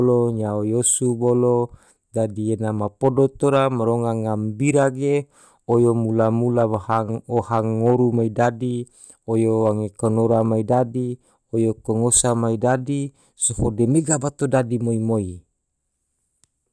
bolo, nyao yosu bolo dadi ena ma podo tora maronga ngam bira ge oyo mula mula ma hang ohang ngoru mai dadi oyo wange konora mai dadi oyo kongosa mai dadi sehode mega bato dadi moi moi.